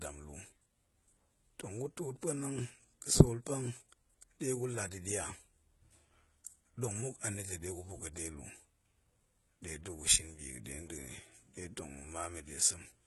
ga̱dam lu tong gutwoot puanang ga̱sol pang ɗe gulat yi ɗi a? Dong muk anita ɗe gubuk yi de lu, de da gushin loi ga̱ɗe nɗa̱a̱n yi, ɗe tong ma̱maam yi da sem